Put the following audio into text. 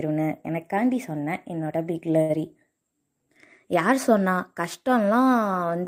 எனக்காண்டி சொன்னேன் என்னோட பிக்லரி யார் சொன்னால் கஷ்டம்லாம் வந்து